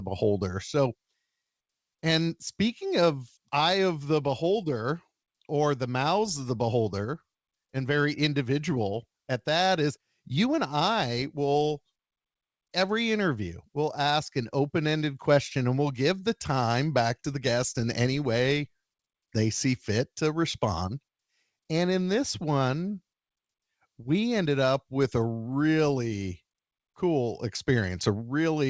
beholder. So, and speaking of eye of the beholder or the mouths of the beholder and very individual at that is you and I will every interview, we'll ask an open ended question and we'll give the time back to the guest in any way they see fit to respond. And in this one, we ended up with a really cool experience, a really